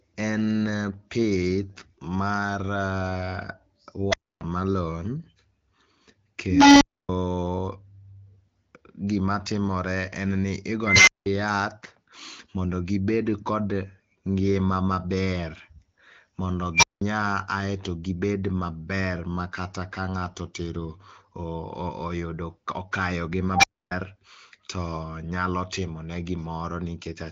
en pith mar uh watermelon, kendo oh gima timore en ni igonegi yath mondo gibed kod ngima maber, mondo ginyaa aeto gibed maber makata ka ng'ato otero oh oh oyudo ok okayogi maber, to nyalo timone gimoro nikech